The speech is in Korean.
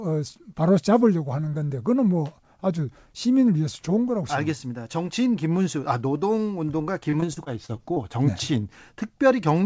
바로 잡으려고 하는 건데 그거는 뭐 아주 시민을 위해서 좋은 거라고 생각합니다. 알겠습니다. 정치인 김문수, 아 노동운동가 김문수가 있었고 정치인, 네. 특별히